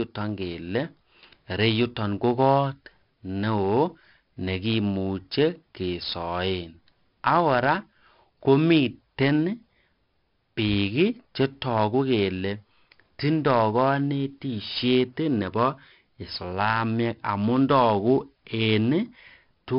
yuton kele ireyuton ko kot neon neimuche kesaen agora komiten bik chetagu kele tindo kanetishet Nebo islamiek amun tagu en